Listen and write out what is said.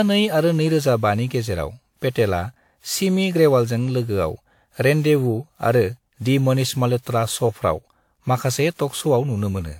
आरो 2005 नि गेजेराव, पेटेला सिमी ग्रेवालजों लोगोआव रेंन्डेवू आरो दि मनीष म'ल्हत्रा शफ्राव माखासे टक श'आव नुनो मोनो।